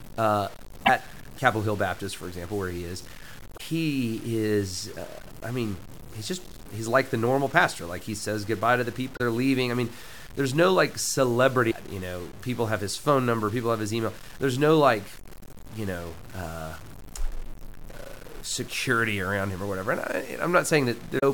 uh, at Capitol Hill Baptist, for example, where he is, he is, uh, I mean, he's just he's like the normal pastor. Like he says goodbye to the people they're leaving. I mean, there's no like celebrity that. You know, people have his phone number, people have his email. There's no like, you know, uh, uh security around him or whatever. And I, am not saying that no